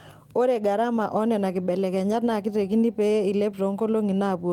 Ore garama oo nena kibelekenyat naa keitekini pee eilep toonkolongi naapuonu.